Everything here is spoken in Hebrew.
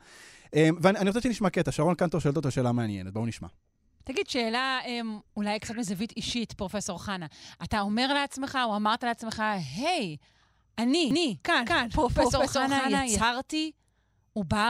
אמ, ואני רוצה שנשמע קטע, שרון קנטור שואלת אותו שאלה מעניינת, בואו נשמע. תגיד, שאלה אמ, אולי קצת מזווית אישית, פרופסור חנה. אתה אומר לעצמך, או אמרת לעצמך, היי, אני, כאן, פרופסור חנה, יצרתי עובר